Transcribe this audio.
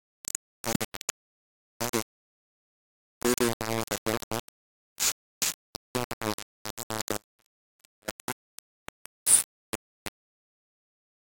, ompaka enetomon , kake nkoitoi nautaki oltungani eniko enitayu ropiyiani.